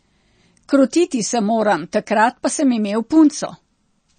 Krotiti se moram, takrat pa sem imel punco.